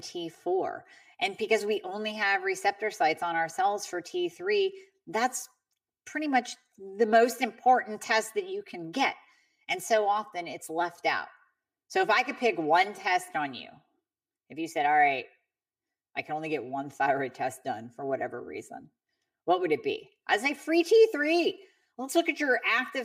T4. And because we only have receptor sites on our cells for T3, that's pretty much the most important test that you can get. And so often it's left out. So if I could pick one test on you, if you said, All right, I can only get one thyroid test done for whatever reason, what would it be? I'd say free T3. Let's look at your active